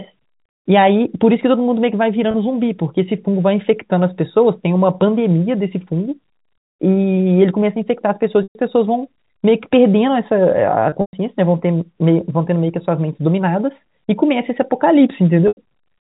E aí, por isso que todo mundo meio que vai virando zumbi, porque esse fungo vai infectando as pessoas, tem uma pandemia desse fungo, e ele começa a infectar as pessoas pessoas vão meio que perdendo essa a consciência, né? Vão ter meio, vão tendo meio que as suas mentes dominadas e começa esse apocalipse, entendeu?